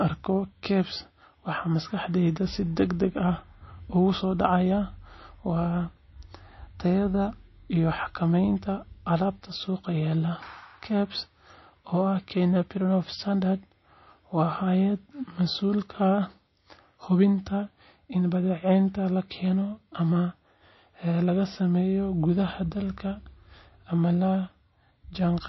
arko KEBS, waxa maskaxdayda si degdeg ah ugu soo dhacaya waa tayada iyo xakameynta alaabta suuqa yaalla. KEBS, oo ah Kenya Bureau of Standards, waa hay’ad mas’uul ka ah hubinta in badeecadaha la keeno ama laga sameeyo gudaha dalka ay la